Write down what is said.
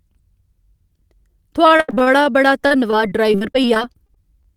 थुआढ़ा बड़ा बड़ा धन्नवाद ड्राईवर भईया।